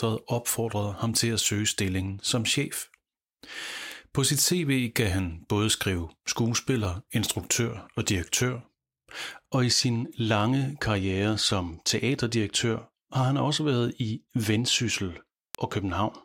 opfordrede ham til at søge stillingen som chef. På sit CV kan han både skrive skuespiller, instruktør og direktør, og i sin lange karriere som teaterdirektør har han også været i Vendsyssel og København.